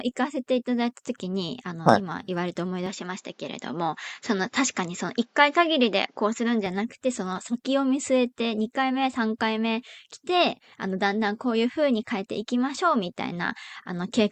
行かせていただいた時にあの、はい、今言われて思い出しましたけれどもその確かにその1回限りでこうするんじゃなくてその先を見据えて2回目3回目来てあのだんだんこういう風に変えていきましょうみたいなあの計